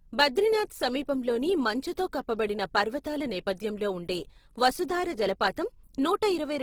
బద్రీనాథ్ సమీపంలోని మంచుతో కప్పబడిన పర్వతాల నేపథ్యంలో ఉండే వసుధార జలపాతం నూట ఇరవై